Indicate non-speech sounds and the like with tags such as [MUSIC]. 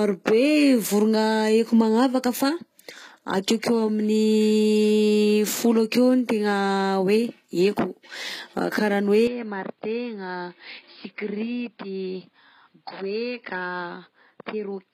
Maro be vorogna haiko magnavaka fa akeokeo eo amin'ny [HESITATION] folo akeo no tegna hoe haiko, karaha ny hoe maritaigna, sikrity, goaika,